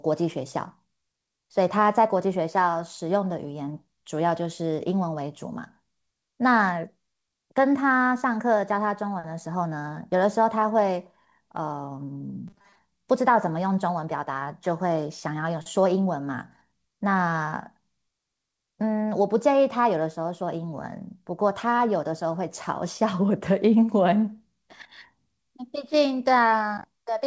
国际学校，所以她在国际学校使用的语言主要就是英文为主嘛。那跟她上课教她中文的时候呢，有的时候她会，嗯、不知道怎么用中文表达，就会想要有说英文嘛。那嗯，我不介意她有的时候说英文，不过她有的时候会嘲笑我的英文。毕竟，对啊，对，